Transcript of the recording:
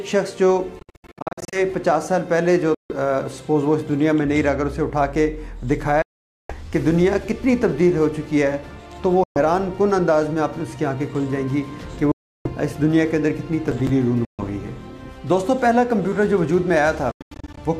शख्स जो आज से पचास साल पहले जो सपोज़ वो इस दुनिया में नहीं रहा अगर उसे उठा के दिखाया कि दुनिया कितनी तब्दील हो चुकी है तो वो हैरान कन अंदाज में आप उसकी आंखें खुल जाएंगी कि वो इस दुनिया के अंदर कितनी तब्दीली रूनुमा हुई है दोस्तों पहला कंप्यूटर जो वजूद में आया था वो